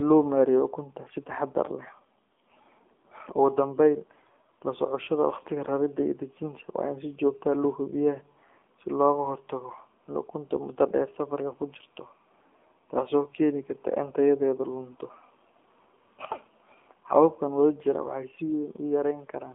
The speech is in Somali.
loo maareeyo ukunta si taxaddar leh. Ugu dambeyn, la socoshada waqtiga rarida iyo dejinta waa in si joogto ah loo hubiyaa si looga hortago in ukunta muddo dheer safarka ku jirto taasoo keeni karta in tayadeedu lunto. Hababkan wadajira waxay si weyn u yarayn karaan